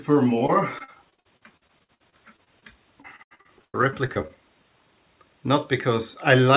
more, the replica. Not because I like